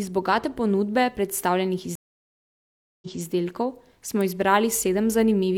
Iz bogate ponudbe predstavljenih izdelkov smo izbrali sedem zanimivih